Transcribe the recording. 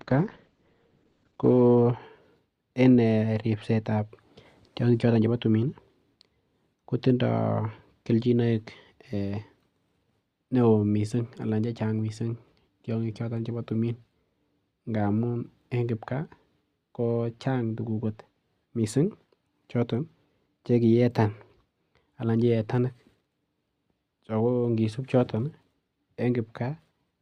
kipkaa ko en ripsetab tiongik choto chebo tumin ko tindo keljinoik neo mising anan che chang mising tiongik choto chebo timin. Ngamun en kipkaa ko changtuguk kot mising choton chekiyetanik ago ngisup choton en kipkaa